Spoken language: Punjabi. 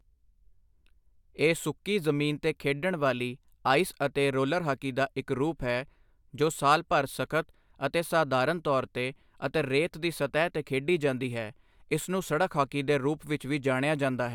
ਇਹ ਸੁੱਕੀ ਜ਼ਮੀਨ ਤੇ ਖੇਡਣ ਵਾਲੀ, ਆਇਸ ਅਤੇ ਰੋਲਰ ਹਾਕੀ ਦਾ ਇੱਕ ਰੂਪ ਹੈ ਜੋ ਸਾਲ ਭਰ ਸਖ਼ਤ, ਅਤੇ ਸਾਧਾਰਨ ਤੋਰ ਤੇ ਅਤੇ ਰੇਤ ਦੀ ਸਤਹ ਤੇ ਖੇਡੀ ਜਾਂਦੀ ਹੈ, ਇਸਨੂੰ ਸੜਕ ਹਾਕੀ ਦੇ ਰੂਪ ਵਿੱਚ ਵੀ ਜਾਣਿਆ ਜਾਂਦਾ